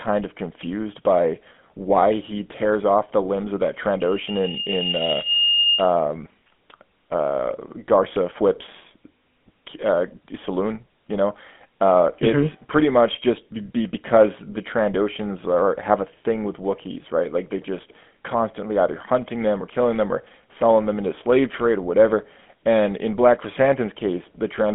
kind of confused by why he tears off the limbs of that Trandoshan in in uh, um, uh, Garsa Fwips uh, Saloon, you know, uh, mm-hmm. it's pretty much just be because the Trandoshans are have a thing with Wookiees, right? Like they're just constantly either hunting them or killing them or selling them into slave trade or whatever. And in Black Krrsantan's case, the